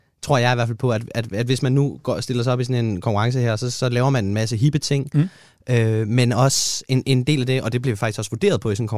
tror jeg i hvert fald på, at, at, at hvis man nu går, stiller sig op i sådan en konkurrence her, så, så laver man en masse hippe ting. Mm. Øh, men også en, en del af det, og det bliver faktisk også vurderet på i sådan en